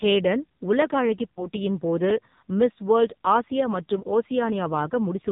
Haden உலக அழகி போட்டியின் போது "மிஸ் வேர்ல்ட் - ஆசியா மற்றும் ஓசியானியா" ஆக